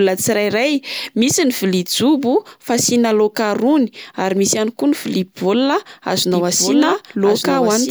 olona tsirairay. Misy ny vilia jobo fasiana laoka rony, ary misy ihany koa ny vilia baolina azonao asiana laoka ho an'ny